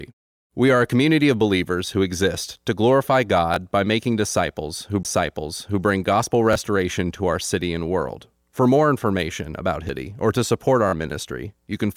We are a community of believers who exist to glorify God by making disciples who bring gospel restoration to our city and world. For more information about Hill City or to support our ministry, you can